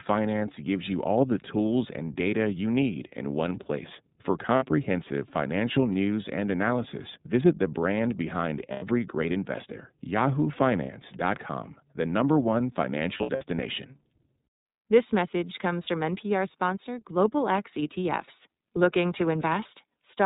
Finance gives you all the tools and data you need in one place. For comprehensive financial news and analysis, visit the brand behind every great investor, yahoofinance.com, the number one financial destination. This message comes from NPR sponsor Global X ETFs. Looking to invest? Start